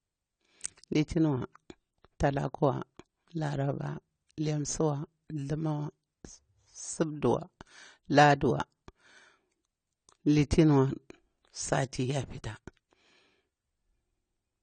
Litinwa, talagwa, larabah, limsuwa, thlamawa, sipduwa, lahduwa, litinwa sati yafita